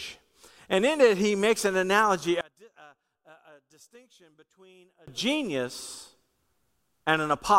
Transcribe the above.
And in it, he makes an analogy, a, di- a, a distinction between a genius and an